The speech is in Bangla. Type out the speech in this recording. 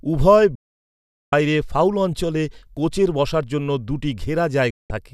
উভয় বাইরে ফাউল অঞ্চলে কোচের বসার জন্য দুটি ঘেরা জায়গা থাকে।